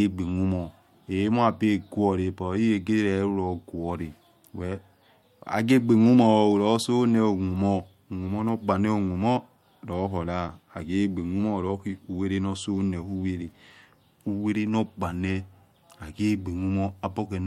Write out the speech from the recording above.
mumor emuabe kwore but hihegele, kwore well aghiegbe mumor oh lusono mumor mumor nor gbano mumor luhola haghiegbe mumor loho uwele nor sone wuwele uwele nor gbano obor ghena